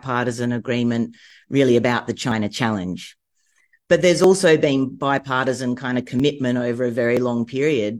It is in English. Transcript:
bipartisan agreement really about the China challenge. But there's also been bipartisan kind of commitment over a very long period,